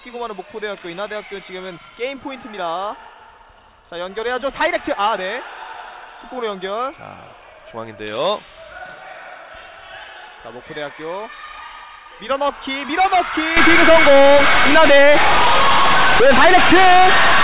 빼앗기고만은 목포대학교 인하대학교 지금은 게임 포인트입니다. 자, 연결해야죠. 다이렉트. 아, 네. 속공으로 연결. 자, 중앙인데요. 자 목포대학교 밀어넣기 밀어넣기 비그 성공 이나대 그래 다이렉트